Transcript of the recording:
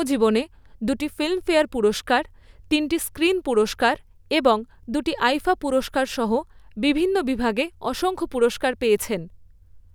কর্মজীবনে দুটি ফিল্মফেয়ার পুরস্কার, তিনটি স্ক্রিন পুরস্কার এবং দুটি আইফা পুরস্কার সহ বিভিন্ন বিভাগে অসংখ্য পুরস্কার পেয়েছেন।